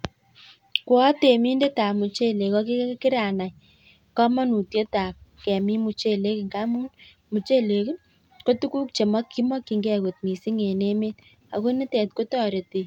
Ko atemindetab mchelek ko kiranai komonutietab kemin muchelek. Ndamun mchelek ko tukuk che kimakchingei kot mising eng emet. Ako nitok kotoreti